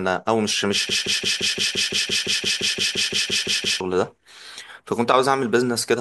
انا او مش مش الشغل ده فكنت عاوز اعمل بيزنس كده